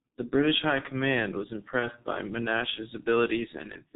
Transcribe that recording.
The British High Command was impressed by Monash's abilities and